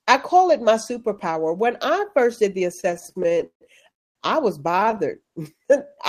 I call it my superpower. When I first did the assessment, I was bothered.